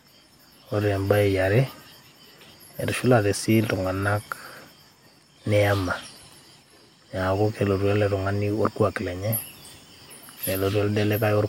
ore embaye yiare etushulate sii iltung'anak neyama niaku kelotu ele tung'ani workuak lenye nelotu elde likae